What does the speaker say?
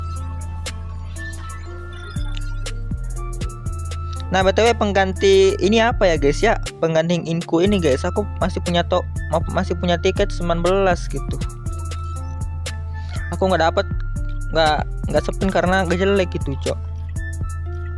Nah btw pengganti ini apa ya guys ya pengganti inku ini guys aku masih punya to masih punya tiket 19 gitu aku nggak dapat nggak nggak sepin karena gak jelek gitu cok